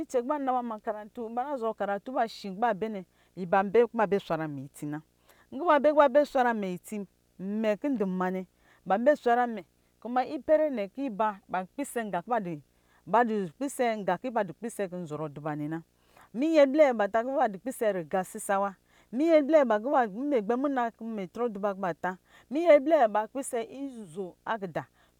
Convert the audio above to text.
Icɛ kin ba naba makaratu ba na zɔrɔ karatu tra shi kin ba bɛ nɛ, iba bɛ ku ba bɛ swara mɛ itsi na, nku ba bɛ kin ba bɛ snara mɛ itsi, imɛ kin ndi nma nɛ ba bɛ swara mɛ kuma ipɛrɛ kin ba pisɛ gā kin ba di pisɛ ku zɔrɔ du ba nɛ na, minyɛ blɛ ban takin iba dupisɛ riga sisa wa, minyɛ blɛ ba kú ɛ gbɛ muna kin mɛ trɔ du ba ku ba tá minyɛ blɛ ba pisɛ izo akida,